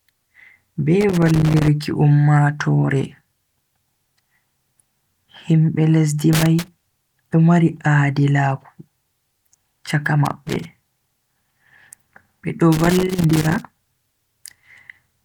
be vallirki ummatoore. Himbe lesdi mai do mari aadilaaku chaka mabbe, be do vallindira,